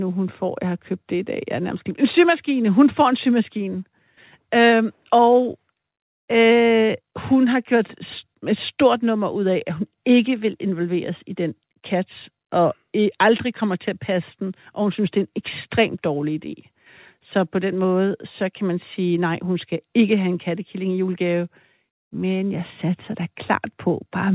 nu, hun får? Jeg har købt det i dag, jeg er nærmest En symaskine, hun får en symaskine. Øh, og Øh, hun har gjort et stort nummer ud af, at hun ikke vil involveres i den kat, og aldrig kommer til at passe den, og hun synes, det er en ekstremt dårlig idé. Så på den måde, så kan man sige, nej, hun skal ikke have en kattekilling i julegave. Men jeg satser da klart på, bare